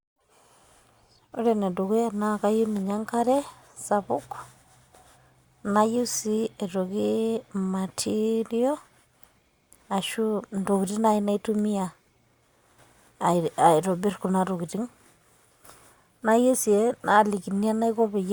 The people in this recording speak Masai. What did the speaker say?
ore ene dukuya naa kayieu ninye enkare, nayieu sii aitoki material ashu intokitin naaji naitumia, aitobir kuna tokitin. nayieu sii naalikini enaiko peyie